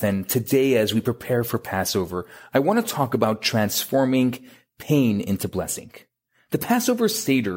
and today as we prepare for Passover, I want to talk about transforming pain into blessing. The Passover Seder,